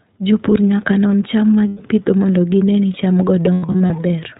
Jopur nyaka non cham ma gipidho mondo gine ni chamgo dongo maber.